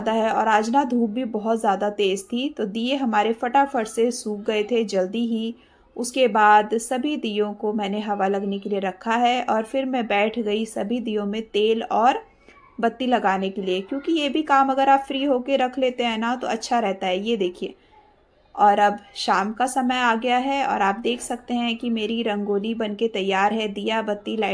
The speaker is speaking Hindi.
है और आज ना धूप भी बहुत ज़्यादा तेज़ थी तो दिए हमारे फटाफट से सूख गए थे जल्दी ही उसके बाद सभी दियों को मैंने हवा लगने के लिए रखा है और फिर मैं बैठ गई सभी दियों में तेल और बत्ती लगाने के लिए क्योंकि ये भी काम अगर आप फ्री होके रख लेते हैं ना तो अच्छा रहता है ये देखिए और अब शाम का समय आ गया है और आप देख सकते हैं कि मेरी रंगोली बनके तैयार है दिया बत्ती